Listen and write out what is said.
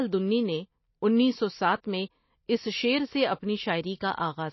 الدنی نے انیس سو ساتھ میں اس شعر سے اپنی شاعری کا آغاز